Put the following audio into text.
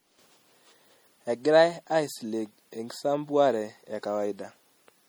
Egirai aisilg enkisampuare e kawaida.